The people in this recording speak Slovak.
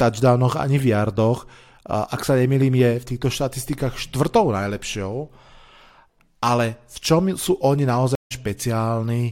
touchdownoch, ani v yardoch, ak sa nemýlim, je v týchto štatistikách štvrtou najlepšou, ale v čom sú oni naozaj špeciálni